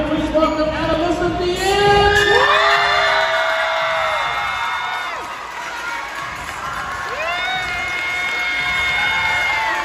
Please welcome